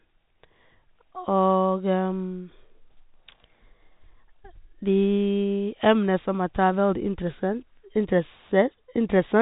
Og de emner som jeg tar, er veldig interessent interessert interessant.